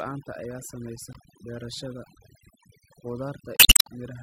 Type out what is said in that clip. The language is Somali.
la'aanta ayaa saamaysa beerashada khudaarta miraha.